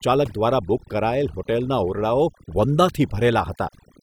સંચાલક દ્વારા બુક કરાયેલ હોટલના ઓરડાઓ વંદાથી ભરેલા હતા.